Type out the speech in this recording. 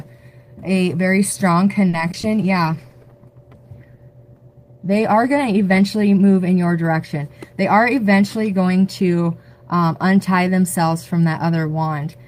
a very strong connection. Yeah, they are going to eventually move in your direction. They are eventually going to um, untie themselves from that other wand.